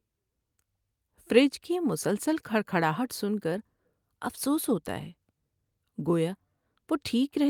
fridge کی مسلسل کھڑکھڑاہٹ سن کر افسوس ہوتا ہے، گویا وہ ٹھیک